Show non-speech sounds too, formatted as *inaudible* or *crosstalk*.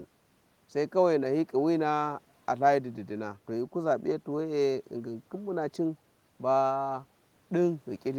*noise* sai kawaikhiyg tiguighi nahyi kuwi a thayi dididing to ghi kuza piyati ghingin khin mung in ba din ghi